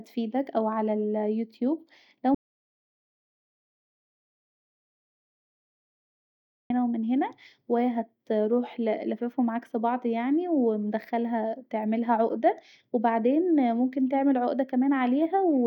هتفيدك أو علي اليوتيوب لو هنا ومن هنا و هتروح لاففهم عكس بعض يعني ومدخلها تعملها عقده وبعدين ممكن تعمل عقده كمان عليها